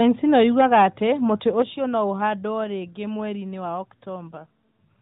Franceinfo yugaga atĩ, "mũtĩ ũcio no ũhandwo rĩngĩ mweri-inĩ wa Oktomba".